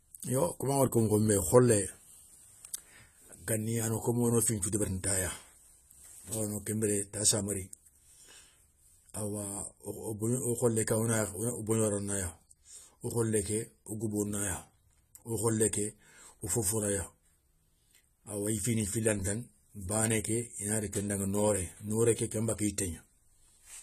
Yo komangada ko mokho nbé kholé gani ana kom wono finthiou débérini taya, bawoni kenbiré tassa méri, awa wo kholé kéyani wo begnwara naya. wo kholé ké wo goubo naya, wo kholé ké wo fofo naya awa i fini fili yane tane bané ké i nati kendaŋa nooré. Nooré kéké ken bakka yitté gna,